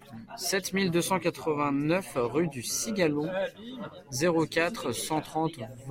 sept mille deux cent quatre-vingt-neuf rue du Cigaloun, zéro quatre, cent trente